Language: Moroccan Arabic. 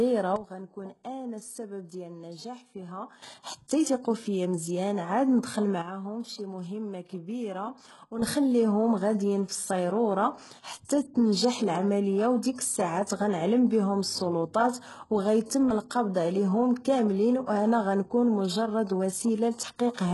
صغيرة و غنكون انا السبب ديال النجاح فيها حتى يتيقو فيا مزيان عاد ندخل معاهم فشي مهمة كبيرة و نخليهم غادين في الصيرورة حتى تنجح العملية ديك الساعة غنعلم ليهم السلطات و غيتم القبض عليهم كاملين و انا غنكون مجرد وسيلة لتحقيق